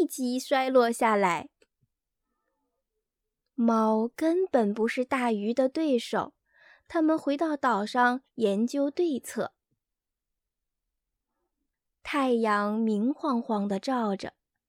即摔落下来。猫根本不是大鱼的对手，它们回到岛上研究对策。太阳明晃晃地照着，